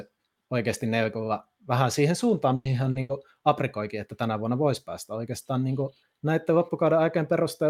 oikeasti neukolla vähän siihen suuntaan, mihin hän niin aprikoikin, että tänä vuonna voisi päästä. Oikeastaan niin näiden loppukauden aikojen perusteella